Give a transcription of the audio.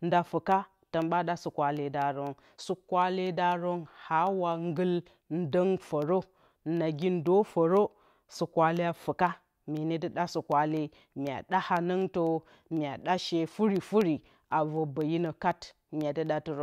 da fɨka tǝn ɓa ɗa sɨkwaledarǝn. sɨkwaledarǝn aawa ngɨl dǝng fǝrǝ nagi ndǝ fǝrǝ sɨkwale a fɨka mye ne dɨ ɗa sɨ kwalǝngɨn ye ɗa hanɨngtǝ myeɗa shee furi furi avǝr ɓǝyinǝ kat myedɨ datirǝn